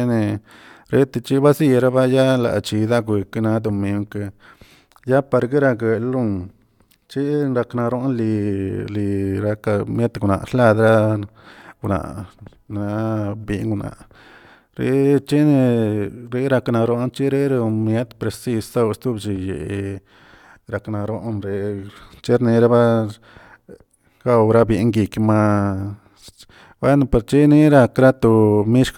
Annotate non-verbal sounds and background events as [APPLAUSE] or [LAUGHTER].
retechie barsieraba lagachida buwelkeneꞌ domingwke yapargueroguelo chiraknaronli [UNINTELLIGIBLE] wnaxlada- wna la bingwna rechene raknaron cheri tomiet presis tobchiꞌ raknaronreꞌ cherneraba gawrabingui kama bueno parchinira nakrato